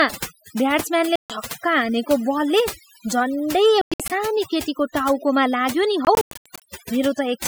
ब्याट्सम्यानले छक्का हानेको बलले झन्डै एउटी सानी केटीको टाउकोमा लाग्यो नि हौ। मेरो त एकछिन